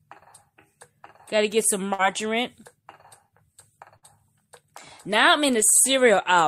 Got to get some margarine. Now I'm in the cereal aisle